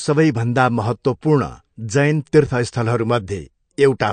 सबैभन्दा महत्त्वपूर्ण जैन तीर्थस्थलहरूमध्ये एउटा